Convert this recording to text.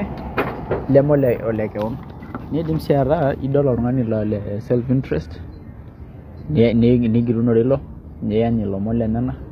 leme olekeon niidim sii ataa idol oltung'ani oota self interest nigilunore ilo niany ilomon lenyenak.